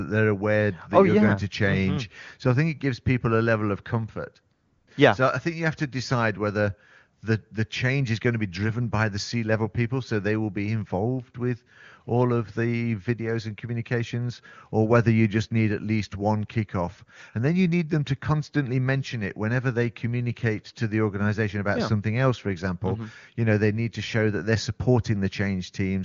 that they're aware that oh, you're yeah. going to change. Mm-hmm. So I think it gives people a level of comfort. Yeah. So I think you have to decide whether the the change is going to be driven by the C level people, so they will be involved with all of the videos and communications, or whether you just need at least one kickoff, and then you need them to constantly mention it whenever they communicate to the organisation about yeah. something else. For example, mm-hmm. you know they need to show that they're supporting the change team,